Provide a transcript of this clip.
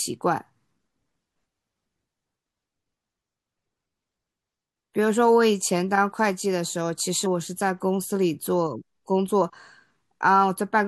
习惯。比如说，我以前当会计的时候，其实我是在公司里做工作，啊，我在办